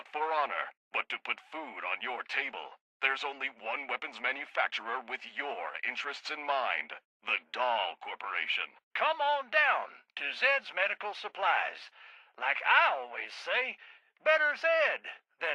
for honor, but to put food on your table, there's only one weapons manufacturer with your interests in mind the Dahl Corporation. Come on down to Zed's Medical Supplies. Like I always say, better Zed than